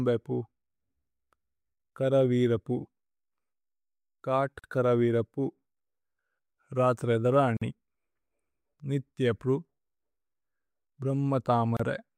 ഥുമ്ബേപു। കരവീരപു കാത് കരവീരപു രത്രേദരനി। നിത്യപ്രു ബ്രഹ്മ തമരേ